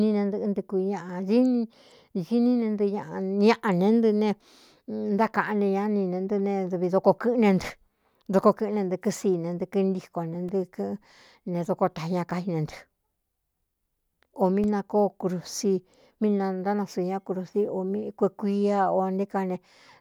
ne ntɨ̄ꞌɨ́ ntɨ kui ñaꞌa ɨ iní ne ntɨ ññaꞌa ne ntɨ ne ntákaꞌan ne ñá ni ne ntɨ́ ne dɨvi doko kɨ̄ꞌɨ́n é ntɨ doko kɨ̄ꞌɨn né ntɨ kɨ síi ne ntɨɨ kɨ ntíkon ne ntɨ kɨꞌɨ ne doko tai ña kájí né ntɨ ō mí nakóo krusi mí na ntánasɨ̄ɨ ñá krusí o mí kuekuia o ntií ka ne